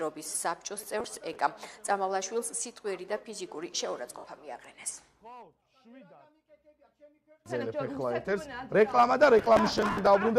მოძრაობის საბჭოს წევრს ეკა წამალაშვილს სიტყვიერი და ფიზიკური შეურაცხყოფა მიაღენეს. რეკლამა და რეკლამის შემდეგ დავბრუნდებით